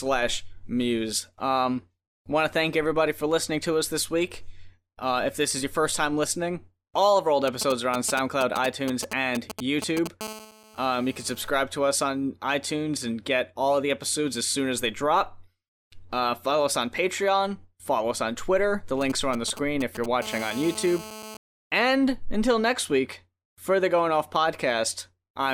slash muse. Um, want to thank everybody for listening to us this week. Uh, if this is your first time listening, all of our old episodes are on SoundCloud, iTunes, and YouTube. Um, you can subscribe to us on iTunes and get all of the episodes as soon as they drop. Uh, follow us on Patreon Follow us on Twitter. The links are on the screen if you're watching on YouTube. And until next week, for the Going Off podcast, I'm